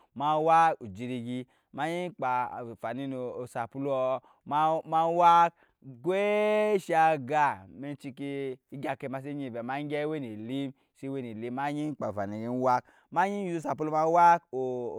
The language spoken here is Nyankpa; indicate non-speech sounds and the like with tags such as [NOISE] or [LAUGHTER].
wak ojirigi ma ɛji kpafani nɔ osapulu ma ma wak kwɛi shanga mɛ ciki ɛgyan kɛ masɛ ejyɛp ma ɛji [UNINTELLIGIBLE] kpafani nɔɔ osapullu ma wak [HESITATION]